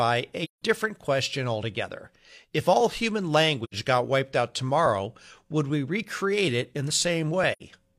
by a different question altogether. If all human language got wiped out tomorrow, would we recreate it in the same way?